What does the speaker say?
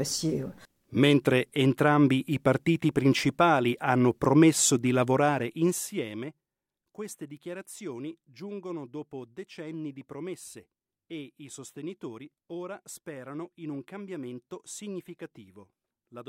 pursue. Mentre entrambi i partiti principali hanno promesso di lavorare insieme, queste dichiarazioni giungono dopo decenni di promesse e i sostenitori ora sperano in un cambiamento significativo. La